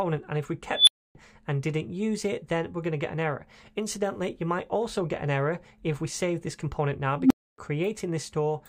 And if we kept and didn't use it, then we're going to get an error. Incidentally, you might also get an error if we save this component now we're creating this store,